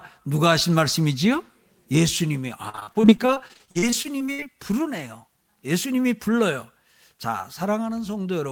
누가 하신 말씀이지요? 예수님이 아 보니까 예수님이 부르네요. 예수님이 불러요. 자, 사랑하는 성도